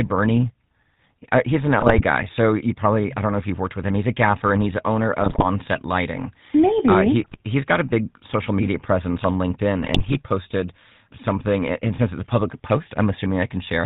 Bernie uh, he's an LA guy, so you probably I don't know if you've worked with him. He's a gaffer and he's owner of Onset Lighting. Maybe uh, he he's got a big social media presence on LinkedIn, and he posted something. And since it's a public post, I'm assuming I can share